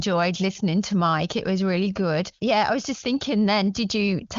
enjoyed listening to Mike. It was really good. Yeah, I was just thinking then, did you